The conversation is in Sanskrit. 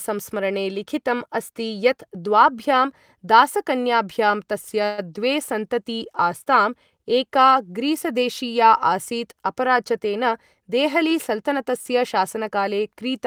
संस्मरणे लिखितम् अस्ति यत् द्वाभ्यां दासकन्याभ्यां तस्य द्वे सन्तती आस्तां, एका ग्रीसदेशीया आसीत्, अपरा च तेन, देहली सलतनतस्य शासनकाले क्रीता